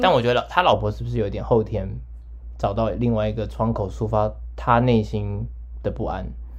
但我觉得老他老婆是不是有点后天找到另外一个窗口抒发他内心的不安？